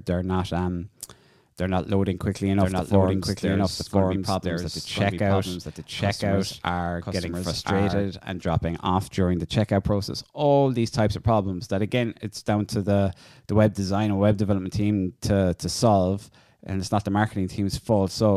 they're not um, they're not loading quickly enough. The forms there's going to be problems at the checkout customers are getting frustrated and dropping off during the checkout process all these types of problems that again it's down to the the web design and web development team to to solve and it's not the marketing team's fault so